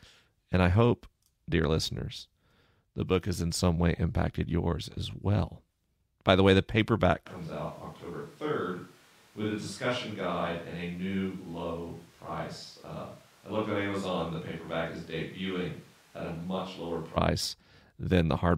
And I hope, dear listeners, the book has in some way impacted yours as well. By the way, the paperback comes out October 3rd with a discussion guide and a new low price. Uh, I looked on Amazon, the paperback is debuting at a much lower price than the